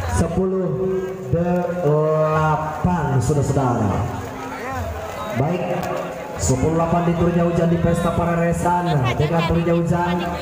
Sepuluh delapan sudah saudara Baik, 18 di diturunnya hujan di pesta para resan Dengan turunnya hujan